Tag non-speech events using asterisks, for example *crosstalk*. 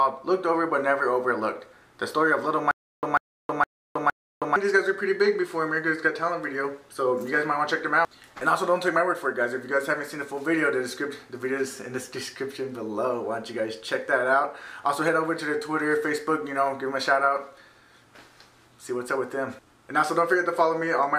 called Looked Over But Never Overlooked, the story of Little Mike these guys are pretty big before America's Got Talent video, so you guys might want to check them out. And also don't take my word for it guys, if you guys haven't seen the full video, the, description, the video is in the *laughs* description below. Why don't you guys check that out. Also head over to their Twitter, Facebook, you know, give them a shout out. See what's up with them. And also don't forget to follow me, all my